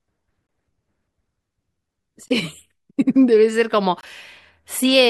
Sí. Debe ser como 7